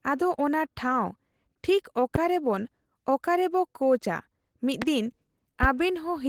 ᱟᱫᱚ ᱚᱱᱟ ᱴᱷᱟᱣ ᱴᱷᱤᱠ ᱚᱠᱟᱨᱮᱵᱮᱱ ᱚᱠᱟᱨᱮᱵᱳ ᱠᱳᱪᱼᱟ ᱢᱤᱫᱫᱤᱱ ᱟᱵᱮᱱ ᱦᱚᱸ